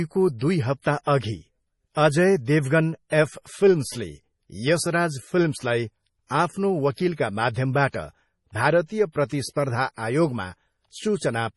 दुई हप्ताअघि, अजय देवगन एफ फिल्म्सले यसराज फिल्म्सलाई आफ्नो वकिलका माध्यमबाट भारतीय प्रतिस्पर्धा आयोगमा सूचना